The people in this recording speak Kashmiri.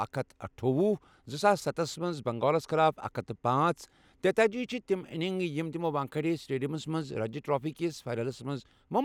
اکھ ہتھ تہٕ أٹھوُہ، زٕساس ستھسَ منٛز بنگالس خٕلاف اکھ ہتھ پانژھ، تیتأجی چھِ تِم اننگ یِم تِمو وانکھیڑے سٹیڈیمس منٛز رنجی ٹرافی کِس فائنلس منٛز